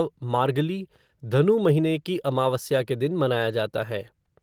मार्गली, धनु महीने की अमावस्या के दिन मनाया जाता है।